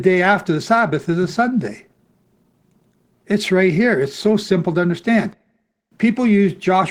day after the Sabbath is a Sunday. It's right here. It's so simple to understand. People use Joshua